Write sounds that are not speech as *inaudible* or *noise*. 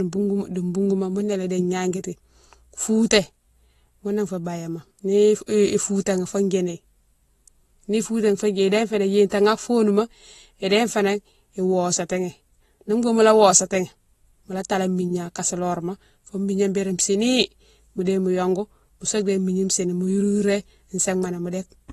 di bougouma di bougouma ghounné ila déye gnakiti fouté ghounné fé bayéma, ni *hesitation* foutaghi fo djini, ni foutaghi fo djini idé fénan yétane a fonima, idé fénan iwosatighi, ni boughoune mola wosatighi mola talane migna an kasiloréma fo migna biri sini mo déye mo yongou mosa déye migni sini mo youre youré sima nan mo déye